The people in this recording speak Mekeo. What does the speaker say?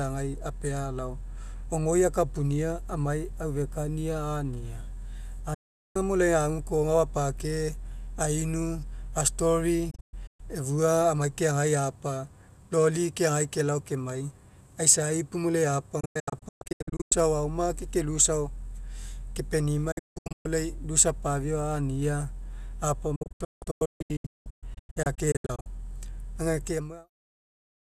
laga alao ofoi akapunia amai aufekania ania aga mo lau agu koga ao apake ainu a'story efua amai keagai apa loli keagai kelao kemai aisa puo mo lai gae apa mo apa ke loose ao aoma ke ke loose ao kepenimai puo mo elao aga ke amue amai